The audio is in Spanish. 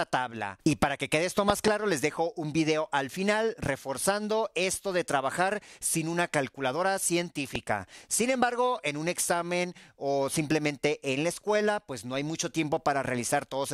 tabla. Y para que quede esto más claro, les dejo un video al final reforzando esto de trabajar sin una calculadora científica. Sin embargo, en un examen o simplemente en la escuela, pues no hay mucho tiempo para realizar todos